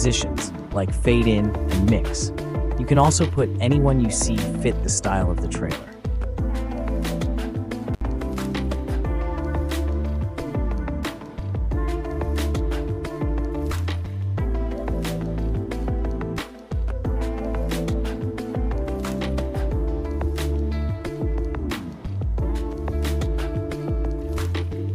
transitions like fade in and mix. You can also put anyone you see fit the style of the trailer.